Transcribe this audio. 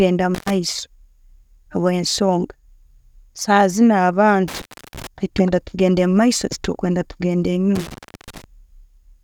mumaiso habwensonga saha zinu abantu netwenda tugende omumaiso, tetukwenda kugenda enyuma.